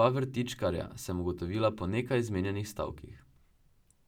vrtičkarja, sem ugotovila po nekaj izmenjanih stavkih.